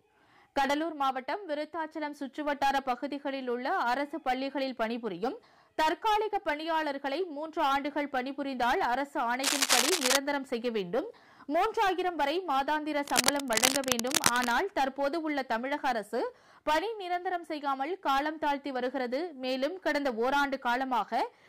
கடலூர் மாவட்டம் விருத்தாச்சலம் சுற்றுவட்டார பகுதிகளில் உள்ள அரசு பள்ளிகளில் பணிபுரியும் தற்காலிக பணியாளர்களை மூன்று ஆண்டுகள் பணிபுரிந்தால் அரசு ஆணையின்படி நிரந்தரம் செய்ய வேண்டும் மூன்றாயிரம் வரை மாதாந்திர சம்பளம் வழங்க வேண்டும் ஆனால் தற்போது உள்ள தமிழக அரசு பணி நிரந்தரம் செய்யாமல் காலம் தாழ்த்தி வருகிறது மேலும் கடந்த ஓராண்டு காலமாக